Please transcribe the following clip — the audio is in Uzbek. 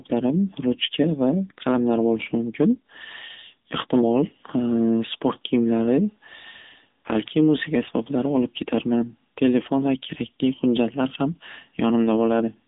kitoblarim ruchka va qalamlar bo'lishi mumkin ehtimol sport kiyimlari balki musiqa asboblari olib ketarman telefon va kerakli hujjatlar ham yonimda bo'ladi.